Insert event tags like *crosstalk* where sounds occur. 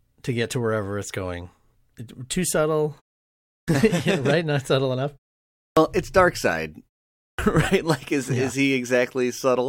to get to wherever it's going. Too subtle, *laughs* yeah, right? Not subtle enough. Well, it's Darkseid, right? Like, is yeah. is he exactly subtle?